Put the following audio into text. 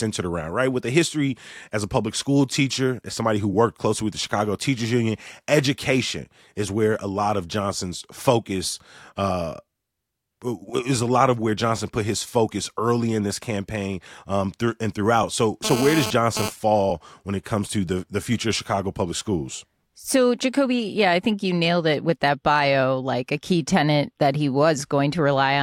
centered around, right? With a history as a public school teacher, as somebody who worked closely with the Chicago Teachers Union, education is where a lot of Johnson's focus uh, is a lot of where Johnson put his focus early in this campaign um, through and throughout. So, so where does Johnson fall when it comes to the the future of Chicago public schools? So, Jacoby, yeah, I think you nailed it with that bio. Like a key tenant that he was going to rely